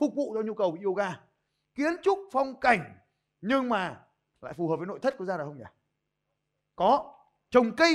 phục vụ cho nhu cầu yoga kiến trúc phong cảnh nhưng mà lại phù hợp với nội thất của gia đình không nhỉ có trồng cây